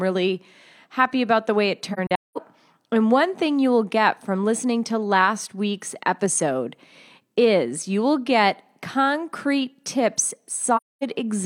really happy about the way it turned out. And one thing you will get from listening to last week's episode is you will get concrete tips, solid